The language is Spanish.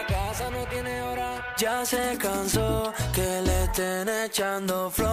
casa, no tiene hora. Ya se cansó que le estén echando flor.